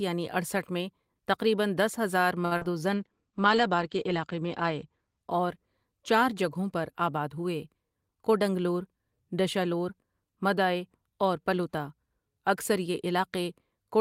یعنی اٹھسٹھ میں، تقریباً دس ہزار مرد و زن مالابار کے علاقے میں آئے اور چار جگہوں پر آباد ہوئے، کوڈنگلور، ڈشالور، مدائےاور پلوطہ اکثر یہ علاقے